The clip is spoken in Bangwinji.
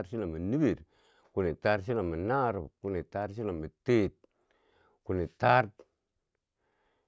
chulombo niber, kwini taar chulombo narob, kwini taar chulombo teer, kwini taar,